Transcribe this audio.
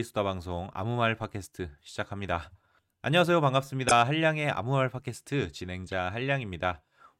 수다 방송 아무 말 팟캐스트 시작합니다. 안녕하세요. 반갑습니다. 한량의 아무 말 팟캐스트 진행자 한량입니다.